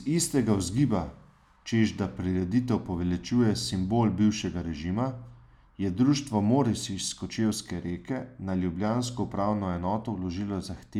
istega vzgiba, češ da prireditev poveličuje simbol bivšega režima, je društvo Moris iz Kočevske Reke na ljubljansko upravno enoto vložilo zahtevo